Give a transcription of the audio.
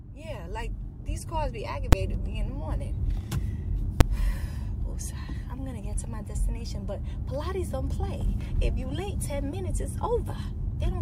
Yeah, like these cars be aggravated me in the morning. I'm gonna get to my destination, but Pilates don't play. If you late 10 minutes, it's over. They don't